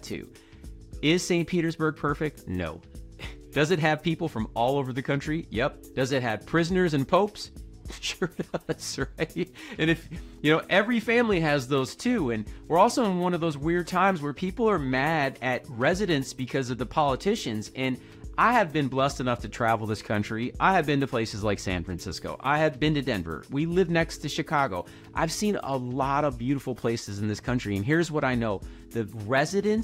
too. Is St. Petersburg perfect? No. Does it have people from all over the country? Yep. Does it have prisoners and popes? Sure does, right? And if, you know, every family has those too. And we're also in one of those weird times where people are mad at residents because of the politicians. And I have been blessed enough to travel this country. I have been to places like San Francisco. I have been to Denver. We live next to Chicago. I've seen a lot of beautiful places in this country. And here's what I know the residents,